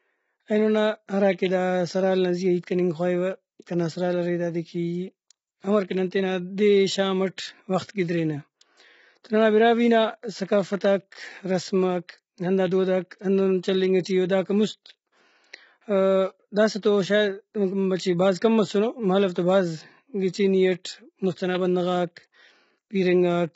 اینو نا ہرا کہ دا سرحال نا زیہا ہیت کننگ خواہوہ کنا سرحال ارے دادے کہ ای امر کہ نن تینا دے ئے شام اٹ وخت گدرینہ تو ننا براہوئی نا ثقافتاک رسماک ہندا دوداک ہندن چلینگ ٹی او داکا مُست داسہ تو شاید مچہ بھاز کم مسنو مہالو تو بھاز گچینی اٹ مُست ئنا بندغاک پیرنگاک